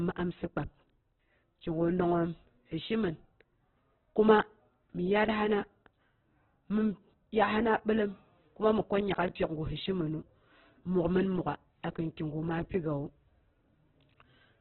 mi amsi kpab kigu nongngoom sɨ shemin kuma mi yaar hena bin yaarhana billom, kuma mi kwa nyak'al pyokgu sɨ sheminu, mukmin muk'a a kin kigu ma shegawu